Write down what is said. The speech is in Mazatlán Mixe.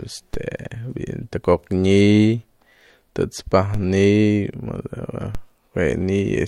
este bi'i tëko'ok ni'iy, të'ëts pajk ni'iy mëdë we ni'iy